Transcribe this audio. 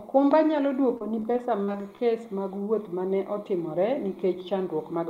okumba nyalo dwokoni pesa mag kes mag wuoth ma ne otimore nikech chandruok mag